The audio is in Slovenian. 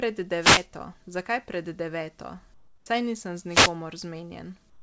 pred deveto, zakaj pred deveto, saj nisem z nikomer zmenjen?